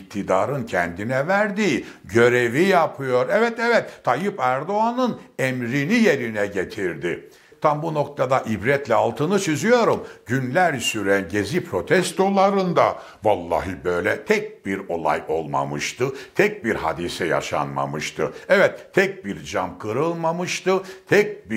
iktidarın kendine verdiği görevi yapıyor. Evet evet Tayyip Erdoğan'ın emrini yerine getirdi. Tam bu noktada ibretle altını çiziyorum. Günler süren gezi protestolarında vallahi böyle tek bir olay olmamıştı. Tek bir hadise yaşanmamıştı. Evet tek bir cam kırılmamıştı. Tek